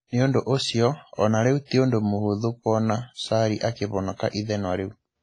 Nĩ ũndũ ũcio, o na rĩu ti ũndũ mũhũthũ kuona Sarri akĩvonoka ithenwa riu.